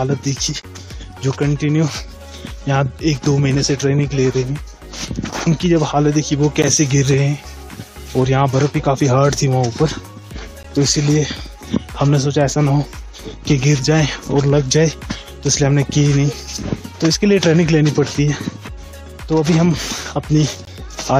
हालत देखी जो कंटिन्यू यहाँ एक दो महीने से ट्रेनिंग ले रहे हैं उनकी जब हालत देखी वो कैसे गिर रहे हैं और यहाँ बर्फ़ भी काफ़ी हार्ड थी वहाँ ऊपर तो इसीलिए हमने सोचा ऐसा ना हो कि गिर जाए और लग जाए तो इसलिए हमने की नहीं तो इसके लिए ट्रेनिंग लेनी पड़ती है तो अभी हम अपनी आज